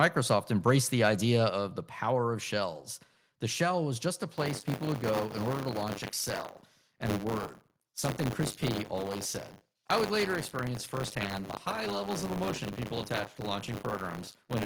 Microsoft embraced the idea of the power of shells. The shell was just a place people would go in order to launch Excel and Word, something Chris P always said. I would later experience firsthand the high levels of emotion people attach to launching programs when introducing